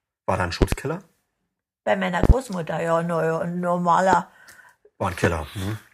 War da ein Schutzkeller? Bei meiner Großmutter, ja, neuer, ein normaler. War ein Keller. Mhm.